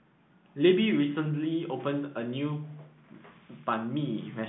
Libbie recently opened a new Banh Mi